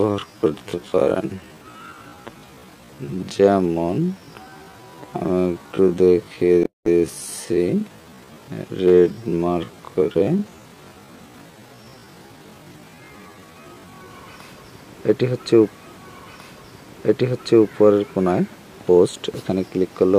ব্যবহার করতে পারেন যেমন আমি একটু দেখিয়ে দিচ্ছি রেড মার্ক করে এটি হচ্ছে উপরের কোনায় পোস্ট এখানে ক্লিক করলেও